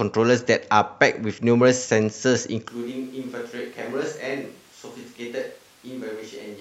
controllers that are packed with numerous sensors including infrared cameras and sophisticated in vibration